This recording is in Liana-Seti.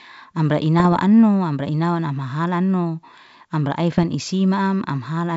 amra inawa ano am amra inawa am halano amra ayfan isimam, am halano